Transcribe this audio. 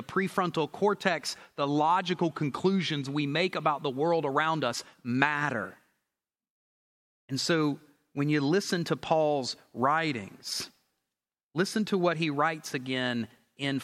prefrontal cortex, the logical conclusions we make about the world around us matter. And so when you listen to Paul's writings, listen to what he writes again in